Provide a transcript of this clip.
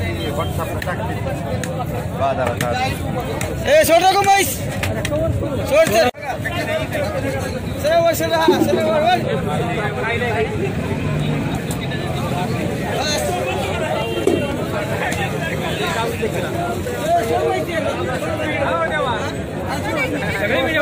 ए